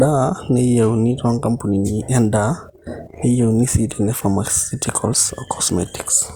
daa neyieuni toonkampunini endaa, pharmaceuticals o cosmetics